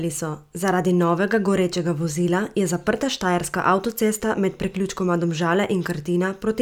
so: "Zaradi novega gorečega vozila je zaprta štajerska avtocesta med priključkoma Domžale in Krtina proti